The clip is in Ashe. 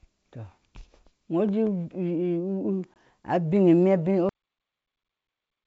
tɔ woje abinabin o